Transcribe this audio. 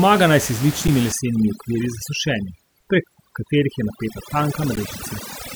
Pomaga naj si z ličnimi lesenimi okviri za sušenje, prek katerih je napeta tanka mrežica.